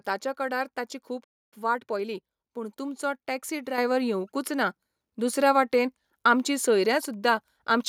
वताच्या कडार ताची खूब वाट पयली पूण तुमचो टॅक्सी ड्रायवर येवंकूच ना दुसऱ्या वाटेन आमची सयऱ्यां सुद्दां आमची